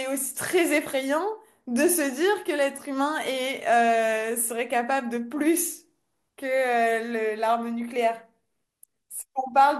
aussi très effrayant de se dire que l'être humain est, euh, serait capable de plus que euh, le- l'arme nucléaire. Si on parle